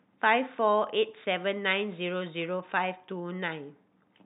five four eight seven nine zero zero five two nine